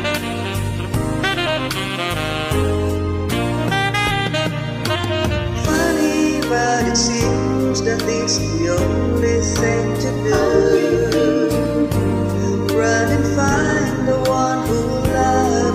it seems that it's the only thing to do. Run and find the one who loves